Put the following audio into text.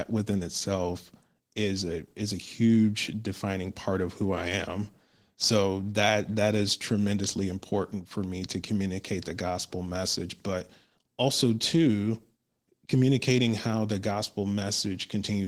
within itself is a is a huge defining part of who I am. So that that is tremendously important for me to communicate the gospel message, but also too communicating how the gospel message continues